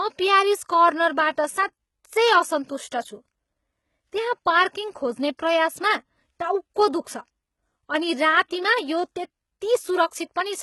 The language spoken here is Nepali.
म प्यारिज कर्नरबाट साँच्चै असन्तुष्ट छु। त्यहाँ पार्किङ खोज्ने प्रयासमा टाउको दुख्छ, अनि रातिमा यो त्यति सुरक्षित पनि